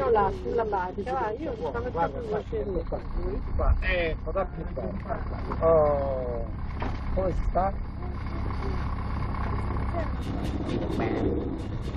là sulla barca, va, io stavo facendo scendere. Qua, eh, fa più qua. Oh, come si sta?